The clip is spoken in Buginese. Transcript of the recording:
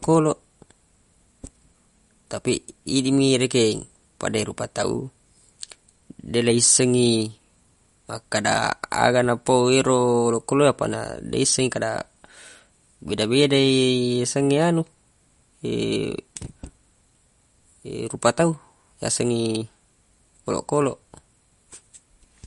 olokoloq tapi imi rekeng pada e rupa tau deq le yissengngi makkada aga napau yero olokoloq napaq na de yisseng kada beda-bedai yasengnge anu rupa tau yasengngi olokoloq